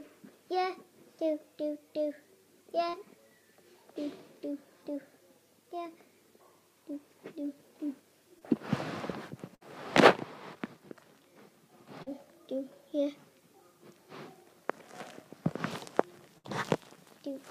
Yeah, do do do. Yeah. do here. Do